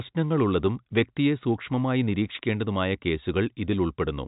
പ്രശ്നങ്ങളുള്ളതും, വ്യക്തിയെ സൂക്ഷ്മമായി നിരീക്ഷിക്കേണ്ടതുമായ കേസുകൾ ഇതിൽ ഉൾപ്പെടുന്നു.